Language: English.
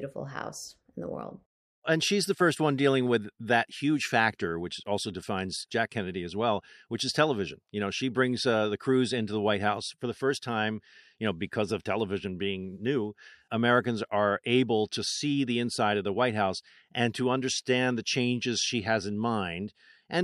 beautiful house in the world. And she's the first one dealing with that huge factor, which also defines Jack Kennedy as well, which is television. You know, she brings uh, the crews into the White House for the first time, you know, because of television being new. Americans are able to see the inside of the White House and to understand the changes she has in mind and